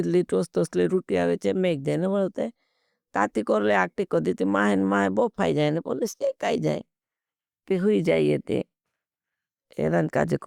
टोस तोसले रूटी आवेचे, मेंख दें नहीं पोला तेरा मेंकिनें सेखेती। ताती करले आक्टी को देती, माहें-माहें बोफाई जाएं, नहीं पोला सेखाई जाएं।